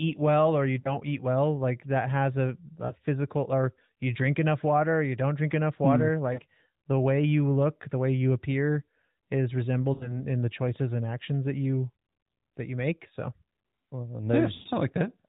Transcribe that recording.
eat well or you don't eat well, like that has a, a physical, or you drink enough water, you don't drink enough mm. water. Mm. Like the way you look, the way you appear is resembled in the choices and actions that you, that you make. So, well, and there's, yeah, I like that.